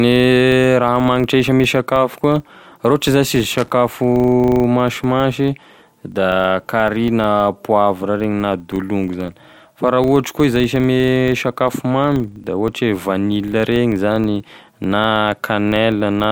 Karazane raha magnnitry ahisy ame sakafo koa, raha ohatry zash izy sakafo masimasy da carry na poavra regny na dolongo zany fa raha ohatry koa izy ahisy ame sakafo mamy da ohatry hoe vanille reny zany na canelle na